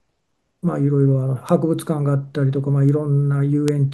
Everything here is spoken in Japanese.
まあ、いろいろあの博物館があったりとか、まあ、いろんな遊園地